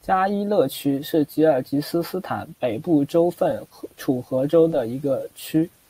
加依勒区是吉尔吉斯斯坦北部州份楚河州的一个区。